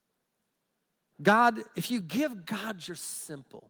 God, if you give God your simple,